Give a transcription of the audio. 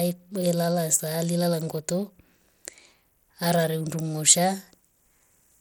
gole lala saali lala ngoto arari ndungusha